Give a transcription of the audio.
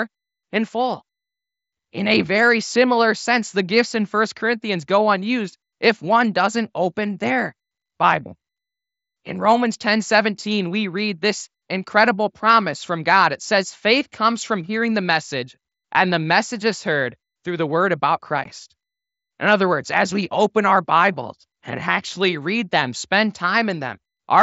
in full. In a very similar sense, the gifts in First Corinthians go unused if one doesn't open their Bible. In Romans 10 17, we read this incredible promise from God. It says, Faith comes from hearing the message, and the message is heard through the word about Christ. In other words, as we open our Bibles and actually read them, spend time in them, our